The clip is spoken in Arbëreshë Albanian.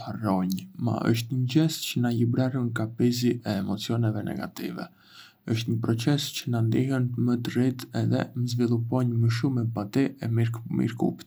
harronj, ma është një xhest çë na libërarën ka pizi e emocioneve negative. është një proces çë na ndihën me të rritë edhe me zvëluponj më shumë empati e mirëkuptim,